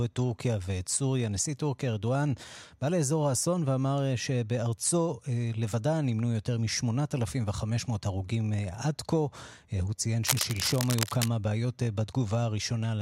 את טורקיה ואת סוריה. נשיא טורקיה ארדואן בא לאזור האסון ואמר אה, שבארצו אה, לבדה נמנו יותר מ-8,500 הרוגים אה, עד כה. הוא ציין ששלשום היו כמה בעיות בתגובה הראשונה